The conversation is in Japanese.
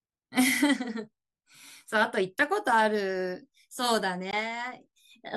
そう、あと行ったことある。そうだね。あ